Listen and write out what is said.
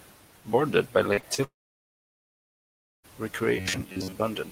Bordered by Lake Tillery recreation is abundant